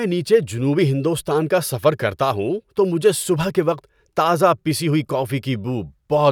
نیچے جنوبی ہندوستان کا سفر کرتا ہوں تو مجھے صبح کے وقت تازہ پیسی ہوئی کافی کی بو بہت